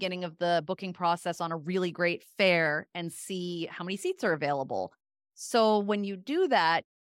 beginning of the booking process on a really great fare and see how many seats are available. So when you do that, you